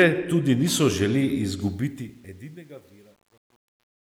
tudi niso žele izgubiti edinega vira za preživetje.